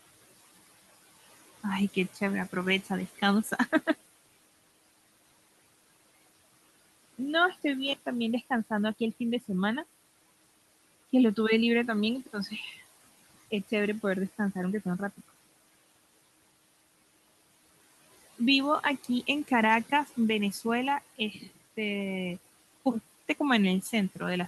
Ay, qué chévere, aprovecha, descansa. No, estoy bien, también descansando aquí el fin de semana, que lo tuve libre también, entonces es chévere poder descansar aunque sea un ratico. Vivo aquí en Caracas, Venezuela, este, como en el centro de la